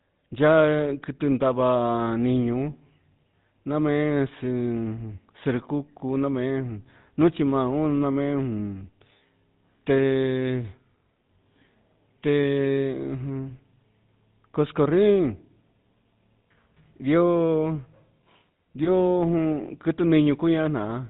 yaa tuiti ndava niñu namee sii ricu cuu namee cuu chi maun namee quee quee ujun cosacorin ndioo ndioo quiti niñu cui naa